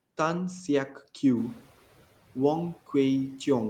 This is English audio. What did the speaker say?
Tan Siak Kew Wong Kwei Cheong